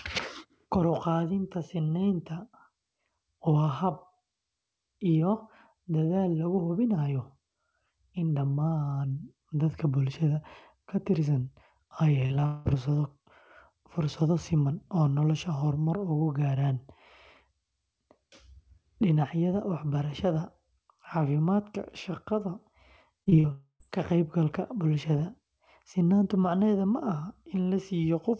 Kor u qaadidda sinnaanta waa hab iyo dadaal lagu hubinayo in dhammaan dadka bulshada ka tirsan ay helaan fursado siman oo noloshooda horumar uga gaaraan dhinacyada waxbarashada, caafimaadka, shaqada, iyo ka qaybgalka bulshada. Sinnaantu micnaheedu ma aha in la siiyo qof